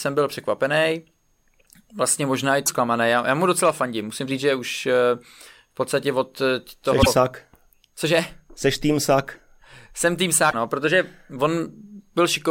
byl překvapený, vlastně možná i zklamaný, já, já mu docela fandím, musím říct, že už v podstatě od toho sak. Cože? Seš tým sak? Jsem tým sak, no, protože on byl šikovný